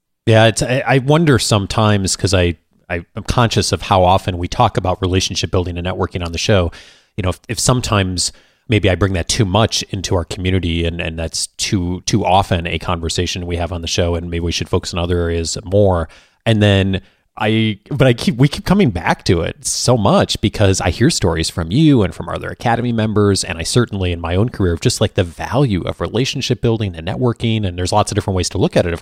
yeah, it's I, I wonder sometimes because I, I am conscious of how often we talk about relationship building and networking on the show. You know, if, if sometimes maybe I bring that too much into our community and, and that's too too often a conversation we have on the show and maybe we should focus on other areas more. And then I but I keep we keep coming back to it so much because I hear stories from you and from other academy members and I certainly in my own career of just like the value of relationship building and networking and there's lots of different ways to look at it of